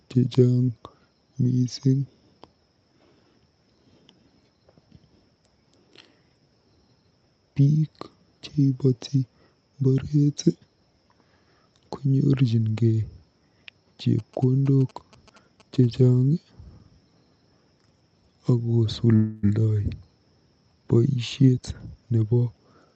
chechang mising. Biik cheipoti mbaret konyoru chepkondok chechang akosuldoi boisiet nebo